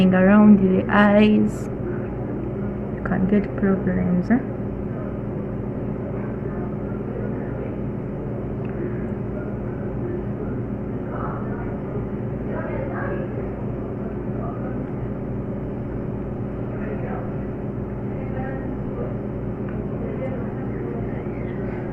around the eyes. You can get problems. Eh?